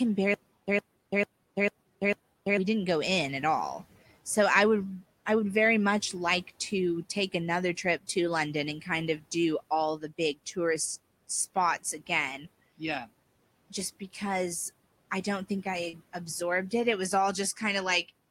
can barely we didn't go in at all so I would I would very much like to take another trip to London and kind of do all the big tourist spots again. Yeah. Just because I don't think I absorbed it. It was all just kind of like